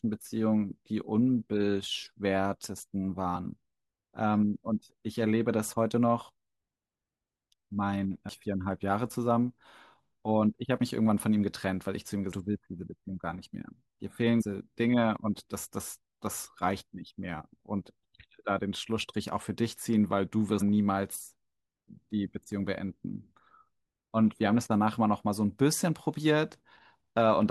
Beziehungen die unbeschwertesten waren. Ähm, und ich erlebe das heute noch. mein ich viereinhalb Jahre zusammen. Und ich habe mich irgendwann von ihm getrennt, weil ich zu ihm gesagt du willst diese Beziehung gar nicht mehr. Dir fehlen gewisse Dinge und das, das, das reicht nicht mehr. Und ich möchte da den Schlussstrich auch für dich ziehen, weil du wirst niemals die Beziehung beenden. Und wir haben es danach immer noch mal so ein bisschen probiert äh, und